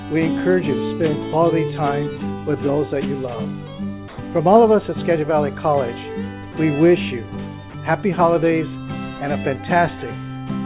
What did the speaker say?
we encourage you to spend quality time with those that you love. From all of us at Skagit Valley College, we wish you happy holidays and a fantastic